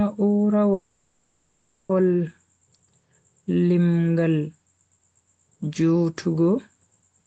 Na'urawol limngal juutugo